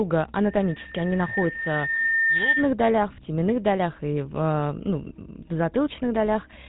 друга анатомически, они находятся в лобных долях, в теменных долях и в, а, ну, в затылочных долях.